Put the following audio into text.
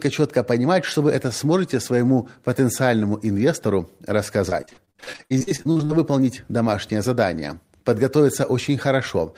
четко понимать, что вы это сможете своему потенциальному инвестору рассказать. И здесь нужно выполнить домашнее задание – подготовиться очень хорошо,